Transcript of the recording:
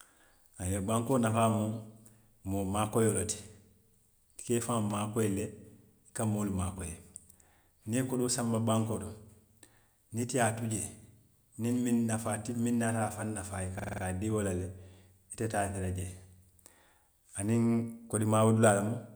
A ye bankoo nafaa mu moo maakoyoo le ti, i ka i faŋ maakoyi le, i ka moolu maakoyi niŋ i ye kodoo sanba bankoo to, niŋ ite ye a tu jee, niŋ miŋ nafaa ti miŋ naata a faŋ nafaa, i ka a dii wo la le, ite taa ye tara jee aniŋ kodi maabo dulaa lemu,